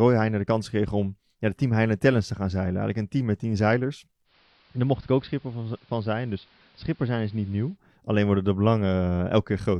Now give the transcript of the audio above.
Roy Heiner de kans gekregen om ja, de Team Heiner Talents te gaan zeilen. Eigenlijk een team met 10 zeilers. En daar mocht ik ook schipper van, van zijn. Dus schipper zijn is niet nieuw. Alleen worden de belangen eh, elke keer groter.